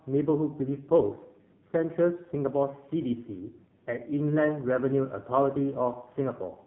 Neighbourhood Police Post Central Singapore C D C and Inland Revenue Authority of Singapore